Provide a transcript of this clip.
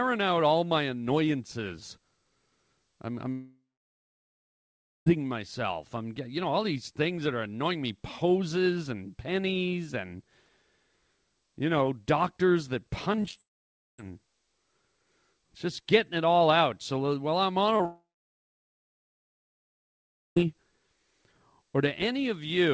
airing out all my annoyances. I'm I'm cleansing myself. I'm you know all these things that are annoying me: poses and pennies, and you know doctors that punched and just getting it all out. So uh, while I'm on a me, or do any of you